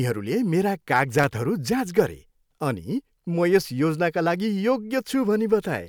उनीहरूले मेरा कागजातहरू जाँच गरे अनि म यस योजनाका लागि योग्य छु भनी बताए।